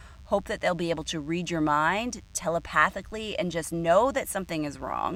hope that they'll be able to read your mind telepathically and just know that something is wrong.